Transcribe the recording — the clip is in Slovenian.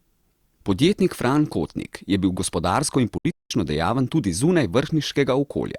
Podjetnik Fran Kotnik je bil gospodarsko in politično dejaven tudi zunaj vrhniškega okolja.